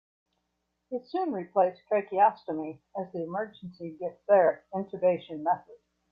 It soon replaced tracheostomy as the emergency diphtheric intubation